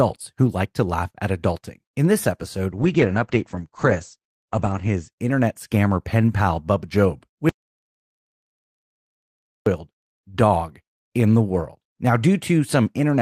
adults who like to laugh at adulting. In this episode, we get an update from Chris about his internet scammer pen pal, Bub Jobe. We spoiled dog in the world. Now, due to some internet